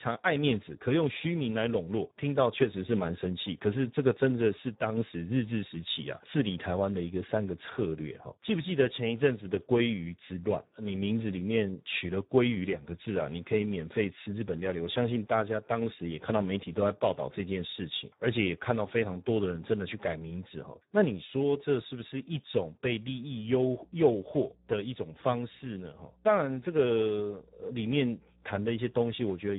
常爱面子，可用虚名来笼络。听到确实是蛮生气，可是这个真的是当时日治时期啊，治理台湾的一个三个策略哈。记不记得前一阵子的鲑鱼之乱？你名字里面取了“鲑鱼”两个字啊，你可以免费吃日本料理。我相信大家当时也看到媒体都在报道这件事情，而且也。看到非常多的人真的去改名字哈，那你说这是不是一种被利益诱诱惑的一种方式呢？哈，当然这个里面谈的一些东西，我觉得